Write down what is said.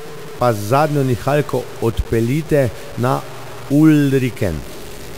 pa z zadnjo nihalko odpeljite na Ulriken.